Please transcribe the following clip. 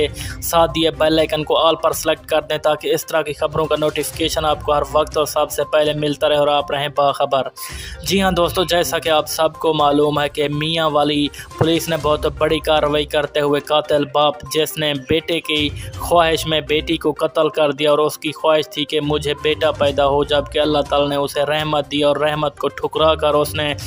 साथ दिए bell icon को ऑल पर सेलेक्ट कर दें ताकि इस तरह की खबरों का नोटिफिकेशन आपको हर वक्त और सबसे पहले मिलता रहे और आप रहें बाखबर जी हाँ दोस्तों जैसा कि आप सबको मालूम है कि मियाँ वाली पुलिस ने बहुत बड़ी कार्रवाई करते हुए कातिल बाप जिसने बेटे की ख्वाहिश में बेटी को कत्ल कर दिया और उसकी ख्वाहिश थी कि मुझे बेटा पैदा हो जबकि अल्लाह ताला ने उसे रहमत दी और रहमत को ठुकरा कर उसने